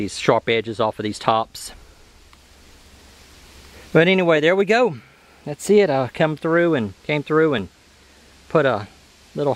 these sharp edges off of these tops. But anyway, there we go. That's it. I come through and came through and put a little